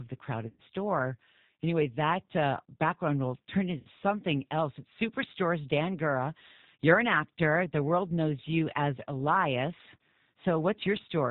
the crowded store. Anyway, that uh, background role turned into something else. It's Superstore's Dan Gura. You're an actor. The world knows you as Elias. So, what's your story?